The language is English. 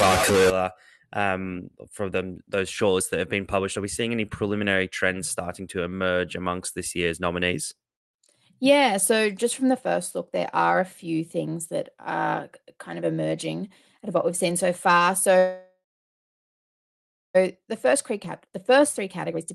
far, Kalila, um, from them, those shortlists that have been published, are we seeing any preliminary trends starting to emerge amongst this year's nominees? Yeah, so just from the first look, there are a few things that are kind of emerging out of what we've seen so far. So the first three, cap- the first three categories to